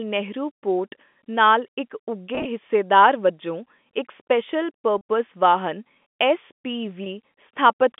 Nehru port ਨਾਲ ਇੱਕ ਉੱਘੇ ਹਿੱਸੇਦਾਰ ਵਜੋਂ ਇੱਕ ਸਪੇਸ਼ਲ ਪਰਪਜ਼ ਵਾਹਨ ਐੱਸ ਪੀ ਵੀ ਸਥਾਪਿਤ